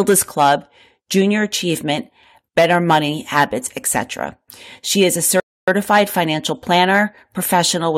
Gilda's Club, Junior Achievement, better money habits, etc. She is a certified financial planner professional